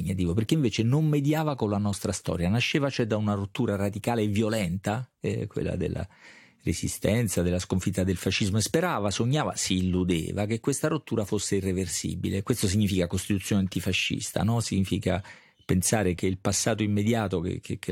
impegnativo, perché invece non mediava con la nostra storia, nasceva cioè da una rottura radicale e violenta, eh, quella della resistenza, della sconfitta del fascismo e sperava, sognava, si illudeva che questa rottura fosse irreversibile. Questo significa Costituzione antifascista, no? significa pensare che il passato immediato che, che, che